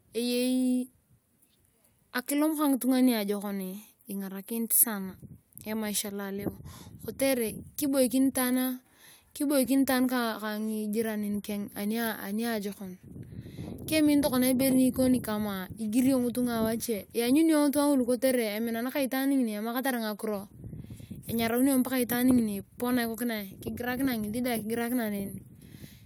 eyei akilom kangitunga niajokonii ingarakinit saana emaisha lolea kotere kiboikinitaan kangijiranin kena aneajokon kem in tokona ibere nikoni kama igirio ngitunga awasho lanyuni ngitunga ngulu kotere aminan ka itaan ngini emamakatar ngakiro enyaraunio paka itaan ngini kigirakinae neni.